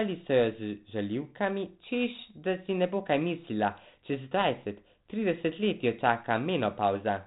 so jo z žaljivkami, češ da si ne bo kaj mislila, čez dvajset, trideset let jo čaka menopavza.